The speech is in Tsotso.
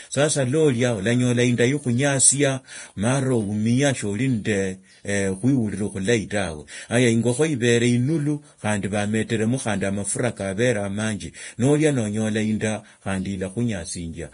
sasa kwo olia uranyola inda nekhunyasia maraoumia shioli nende ukhururira bulah tawe haya ingokho ibere ilulu khandi bameleramo khandi amafura kabera amanji nolia nonyola indaa khandi ilakhunyasinjia